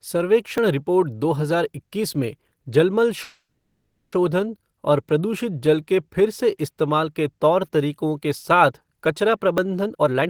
सर्वेक्षण रिपोर्ट दो हजार इक्कीस में जलमल शेाघन और प्रदूषित जल के फिर से इस्तेमाल के तौर तरीकों के साथ कचरा प्रबंधन और लैंडफ़िल